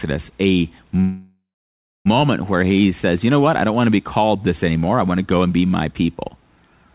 Exodus a moment where he says, you know what, I don't want to be called this anymore. I want to go and be my people.